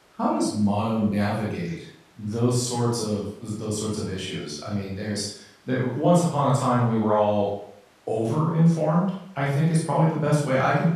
How does Mono navigate those sorts of those sorts of issues? I mean, there's there, once upon a time we were all over informed I think is probably the best way I can